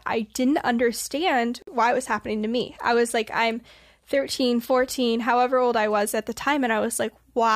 I didn't understand why it was happening to me. I was like, I'm 13, 14, however old I was at the time, and I was like,